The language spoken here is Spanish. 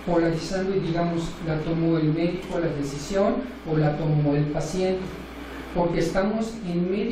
polarizando y digamos la tomó el médico la decisión o la tomó el paciente, porque estamos en medio